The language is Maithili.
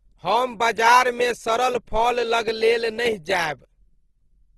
हम बाजार मे सड़ल फल लग लेल नहि जायब।